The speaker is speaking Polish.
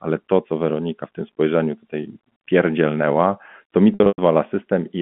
ale to, co Weronika w tym spojrzeniu tutaj pierdzielnęła, to mi to rozwala system i